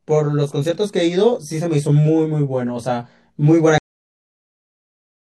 por los conciertos que he ido, sí se me hizo muy, muy bueno, o sea, muy buena